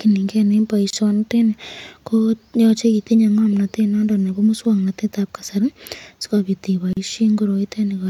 en boishonitet nii ko yoche itinye ng'omnotet nondon nebo muswoknotetab kasari sikobiit iboishen koroiton nii